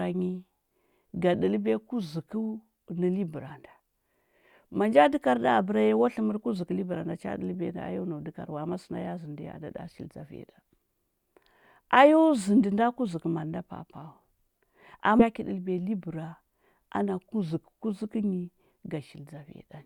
nyi ga ɗɚlbiya kuzɚkɚu nɚ libɚra nda ma nja dɚkar ɗa abɚra ya wa hɚmɚr kuzɚkɚ libɚra nda cha ɗɚlbiya nda ayo nau dɚkarɚ wa, ama sɚnda ya zɚudi, ada ɗa shili dzavi yaɗa ayo zɚndi ndara kuzɚkɚ manda pa’a pa’a wa ama ki ɗɚlbiya libɚra ana kuzɚkɚr kuzɚkɚnyi ga shihi dzaviya ɗani